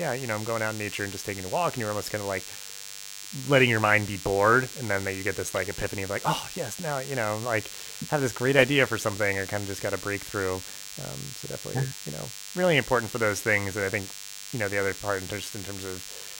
yeah, you know, I'm going out in nature and just taking a walk, and you're almost kind of like letting your mind be bored and then that you get this like epiphany of like oh yes now you know like have this great idea for something or kind of just got a breakthrough um, so definitely you know really important for those things that i think you know the other part in just in terms of